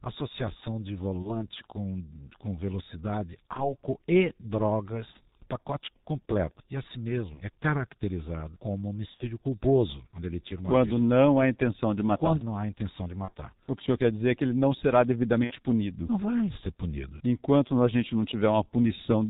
associação de volante com, com velocidade, álcool e drogas, pacote completo. E assim mesmo é caracterizado como homicídio culposo, quando ele tira uma Quando vida. não há intenção de matar. Quando não há intenção de matar. O que o senhor quer dizer é que ele não será devidamente punido. Não vai ser punido. Enquanto a gente não tiver uma punição